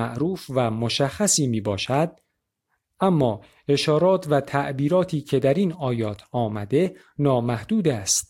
معروف و مشخصی می باشد، اما اشارات و تعبیراتی که در این آیات آمده نامحدود است